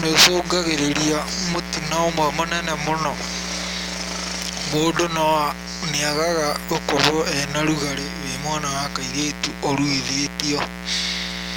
nĩũcũngagĩrĩria mũtino ũmwe mũnene mũno, mũndũ nĩagaga gũkorwo ena rugarĩ wĩ mwana wa kairĩtu ũruithĩtio,